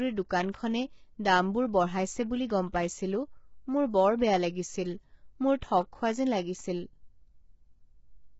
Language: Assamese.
দোকানখনে দামবোৰ বঢ়াইছে বুলি গম পাইছিলো মোৰ বৰ বেয়া লাগিছিল, মোৰ ঠগ খোৱা যেন লাগিছিল।